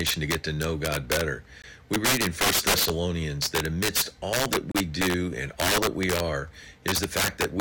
to get to know God better, we read in 1 Thessalonians that amidst all that we do and all that we are is the fact that